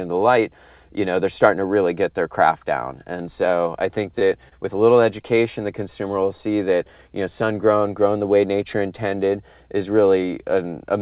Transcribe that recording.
into the light, you know, they're starting to really get their craft down. And so I think that with a little education, the consumer will see that, you know, sun-grown, grown the way nature intended, is really an